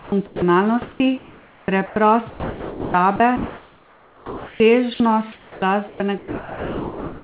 funkcionalnosti, preprostost uporabe, obsežnost glasbenega kataloga.